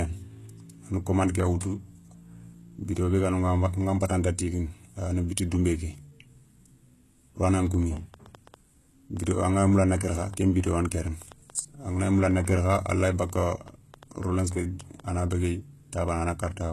gnani. ana commande ké ya woutou, bito bé ga noηa nga patanta tiguini a yani bito dounbé ké pourra nan koumi, anga moula ana kéri kha, ken bito yana kérini, anga moula a na kérikha a layi bakka rolonge ké a na béguéyé ta bané a na kara ta